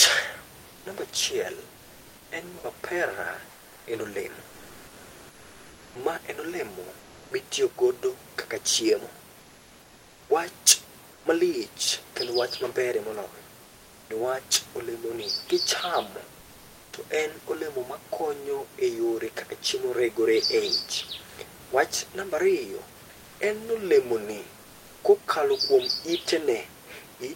nambachiel en ni mapera en olemo. Ma en olemo mitiyogodo kaka chiemo. Wach malich kendo wach mabere moloyo, niwach olemoni kichamo to en olemo ma konyo e yore kaka chiemo regore e ich. Wach nambariyo en nolemoni kokalo kuom itene,